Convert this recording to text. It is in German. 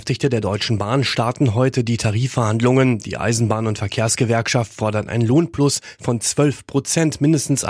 Beschäftigte der Deutschen Bahn starten heute die Tarifverhandlungen. Die Eisenbahn- und Verkehrsgewerkschaft fordert einen Lohnplus von 12 Prozent, mindestens